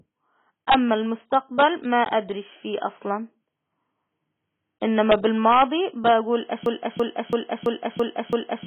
أما المستقبل ما أدري فيه أصلا، إنما بالماضي بقول أش